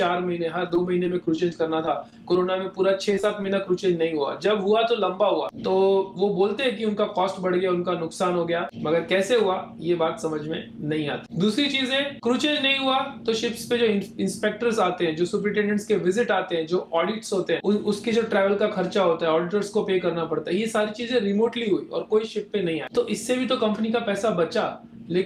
चार महीने हर हाँ, दो महीने में क्रू चेंज करना था कोरोना में पूरा छह सात महीना क्रू चेंज नहीं हुआ जब हुआ तो लंबा हुआ तो वो बोलते हैं कि उनका कॉस्ट बढ़ गया उनका नुकसान हो गया मगर कैसे हुआ ये बात समझ में नहीं आती दूसरी चीज है क्रूचेज नहीं हुआ तो शिप्स पे जो इंस्पेक्टर्स आते हैं जो सुप्रिटेंडेंट्स के विजिट आते हैं जो ऑडिट्स होते हैं उसके जो ट्रैवल का खर्चा होता है ऑडिटर्स को पे करना पड़ता है ये सारी चीजें रिमोटली हुई और कोई शिप पे नहीं आया तो इससे भी तो कंपनी का पैसा बचा